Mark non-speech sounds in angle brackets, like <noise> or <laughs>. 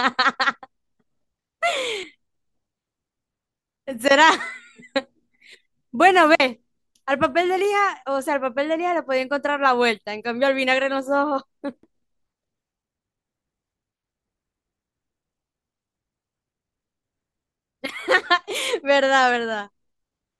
¿Será? Bueno, ve, al papel de lija, o sea, al papel de lija le podía encontrar la vuelta, en cambio al vinagre en los ojos. <laughs> ¿Verdad, verdad?